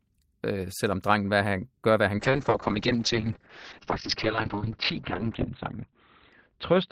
øh, selvom drengen hvad han, gør, hvad han kan for at komme igennem til hende. Faktisk kalder han på hende 10 gange gennem sangen. Trøster